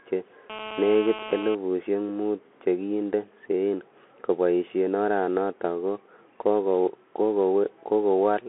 che nekit eifusiek mut chekinde sein koboishen oranoton, koni kowole